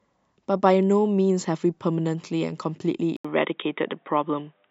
but by no means have we permanently and completely eradicated the problem